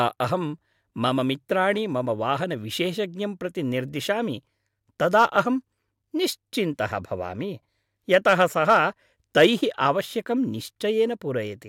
अहं मम मित्राणि मम वाहनविशेषज्ञं प्रति निर्दिशामि तदा अहं निश्चिन्तः भवामि, यतः सः तैः आवश्यकं निश्चयेन पूरयति।